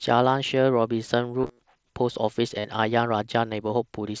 Jalan Shaer Robinson Road Post Office and Ayer Rajah Neighbourhood Police